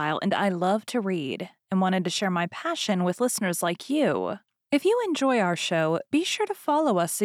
and I love to read and wanted to share my passion with listeners like you. If you enjoy our show, be sure to follow us so